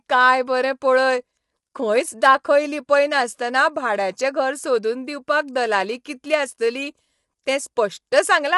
काय बरें पळय. खंयच दाखय लिपय नासतना भाड्याचें घर सोदून दिवपाक दलाली कितली आसतली तें स्पश्ट सांगलां